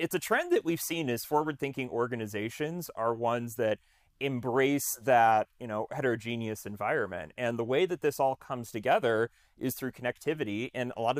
a trend that we've seen is forward-thinking organizations are ones that embrace that you know heterogeneous environment. And the way that this all comes together is through connectivity, and a lot of